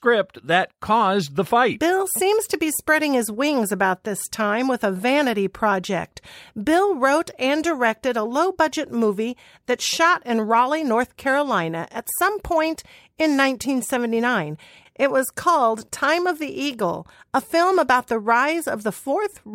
script that caused the fight. Bill seems to be spreading his wings about this time with a vanity project. Bill wrote and directed a low budget movie that shot in Raleigh, North Carolina at some point in 1979. It was called Time of the Eagle, a film about the rise of the Fourth